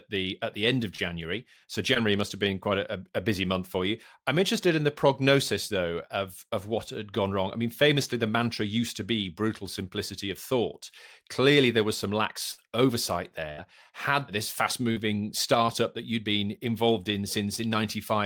at the at the end of January. So January must have been quite a, a busy month for you. I'm interested in the prognosis though of of what had gone wrong. I mean, famously the mantra used to be brutal simplicity of thought. Clearly there was some lax oversight there. Had this fast moving startup that you'd been involved in since in 95